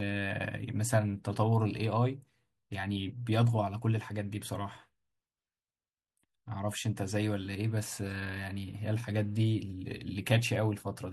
آه، مثلا تطور الاي اي يعني بيطغى على كل الحاجات دي بصراحه معرفش انت زيي ولا ايه بس آه، يعني هي الحاجات دي اللي كاتشي قوي الفتره